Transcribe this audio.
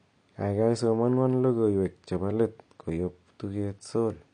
gaigai somonwon logoiwek chebo leet koyop tuget sol